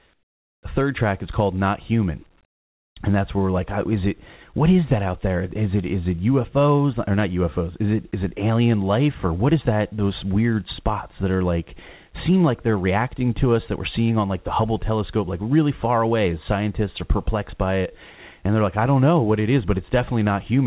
The third track is called Not Human and that's where we're like, oh, is it what is that out there? Is it is it UFOs or not UFOs? Is it is it alien life or what is that? Those weird spots that are like seem like they're reacting to us that we're seeing on like the Hubble telescope, like really far away. Scientists are perplexed by it, and they're like, I don't know what it is, but it's definitely not human.